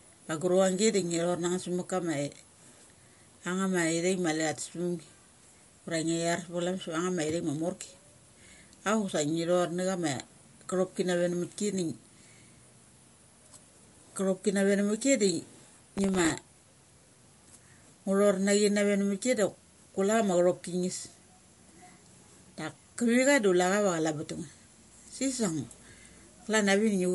bang ru ang gi da ngi thor nangeth sum ma kama angngama ithaik ma tha tes pumgi. Ura ngia char pakama lamas savakama ithaik ma morki. Auk sa ngi thor na chama kothop ki nave na mutki dangi ka thopki nave nam mat ki de ngi ma ngu thor na chi nave na matki da kule chama chuthopki ngis. Dak kavi cha da chule cha diva a cha la buk tam ga. Si sa klan avik da ngi